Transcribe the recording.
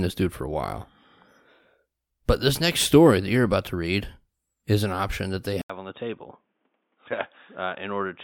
this dude for a while. But this next story that you're about to read is an option that they have on the table uh, in order